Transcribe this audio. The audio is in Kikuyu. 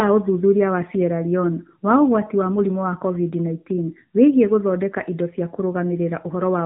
wa ũthuthuria wa Sierra Leone wa ũgwati wa mũrimũ wa COVID-19 wĩgiĩ gũthondeka indo cia kũrũgamĩrĩra ũhoro wa